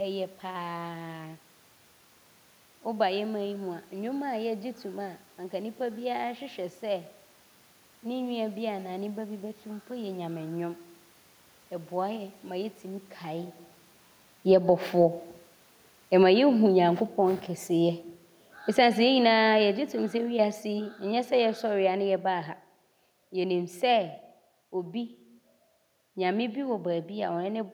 ɔyɛ pa ara. Woba yɛ man mu a, nnwom a yɛgye tom a anka nnipa biara hwehwɛ sɛ ne nua bi anaa ne ba bi bɛto yɛ Nyame nnwom. Ɔboa yɛ ma yɛtim kae yɛ Bɔfoɔ. Ɔma yɛhu Nyankopɔn kɛseyɛ esiane sɛ yɛ nyinaa yɛgye tom sɛ, wiase yi nyɛ sɛ yɛsɔreeɛ ara ne yɛbaa ha nti yɛnim sɛ obi, Nyame bi wɔ baabi a ɔno ne